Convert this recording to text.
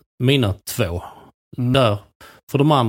mina, mina två. Mm. där, för de andra